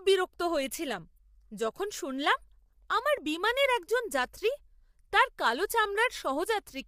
বিরক্ত হয়েছিলাম যখন শুনলাম আমার বিমানের একজন যাত্রী তার কালো চামড়ার সহযাত্রীকে